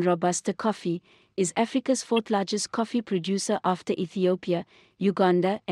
Robusta coffee, is Africa's fourth largest coffee producer after Ethiopia, Uganda,